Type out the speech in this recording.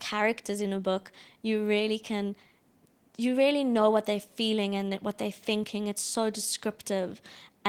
characters in a book, you really can. You really know what they're feeling and what they're thinking. It's so descriptive,